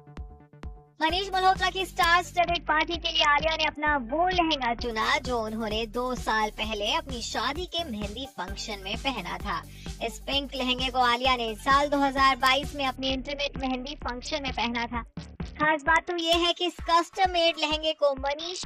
मनीष मल्होत्रा की star studded party के लिए आलिया ने अपना वो लहंगा चुना जो उन्होंने दो साल पहले अपनी शादी के मेहंदी फंक्शन में पहना था इस पिंक लहंगे को आलिया ने साल 2022 में अपनी इंटरमीट मेहंदी फंक्शन में पहना था खास बात तो ये है कि इस कस्टम मेड लहंगे को मनीष